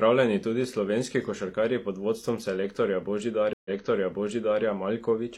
pripravljeni tudi slovenski košarkarji pod vodstvom selektorja Božidarja Maljkovića?